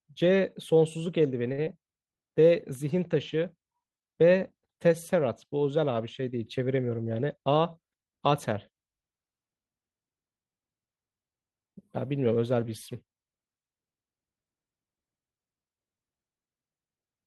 C. Sonsuzluk eldiveni D. Zihin taşı B. Tesserat. Bu özel abi şey değil. Çeviremiyorum yani. A. Ater. Ya bilmiyorum özel bir isim.